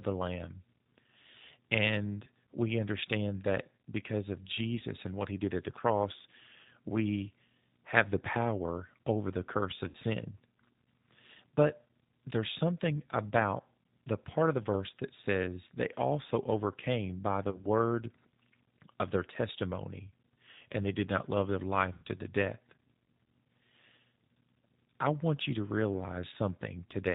the Lamb. And we understand that because of Jesus and what he did at the cross, we have the power over the curse of sin. But there's something about the part of the verse that says they also overcame by the word of their testimony, and they did not love their lives to the death. I want you to realize something